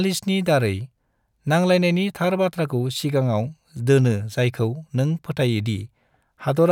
नालिसनि दारै, नांलायनायनि थार बाथ्राखौ सिगाङाव दोनो जायखौ नों फोथाइयोदि हादरारि